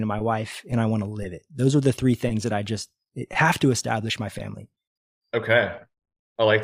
and my wife, and I want to live it. Those are the three things that I just eh, have to establish my family. Okay. I like